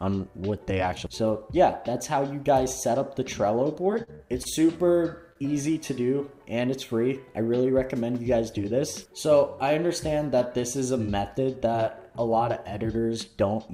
on what they actually. So yeah, that's how you guys set up the Trello board. It's super easy to do and it's free. I really recommend you guys do this. So I understand that this is a method that a lot of editors don't